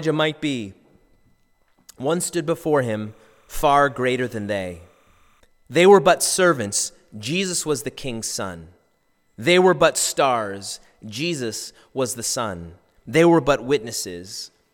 might be, one stood before him far greater than they. They were but servants, Jesus was the king's son. They were but stars, Jesus was the sun. They were but witnesses,